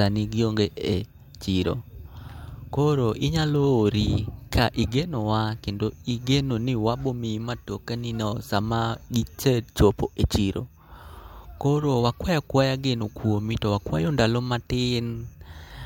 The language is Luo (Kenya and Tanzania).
sani gionge e chiro. Koro inyalo hori ka igeno wa kendo igeno ni wabomiyi matoka nini sama gisechopo e chiro. Koro wakwaya kwaya geno kuomi to wakwayo ndalo matin.